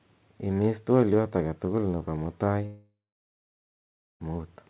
imis twolyot agetugul nebo mutai muut